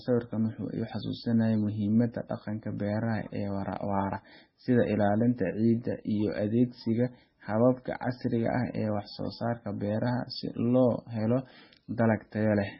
sawirkan wuxuu ii xasuusinayaa muhiimadda dhaqanka beeraha ee waara, sida ilaalinta ciidda iyo adeegsiga hababka casriga ah ee wax soo saarka beeraha si loo helo dalag tayo sare leh.